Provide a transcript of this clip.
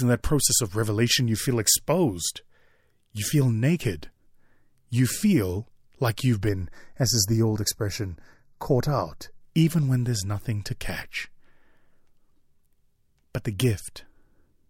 in that process of revelation, you feel exposed. You feel naked. You feel like you've been, as is the old expression, caught out, even when there's nothing to catch. But the gift,